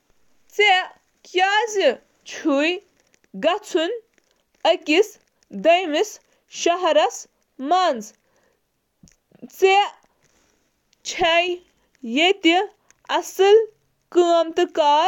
تۄہہِ کیازِ چُھو بیٚیِس شہرس منٛز گژھُن۔ تۄہہِ چُھو ییٚتہِ اصل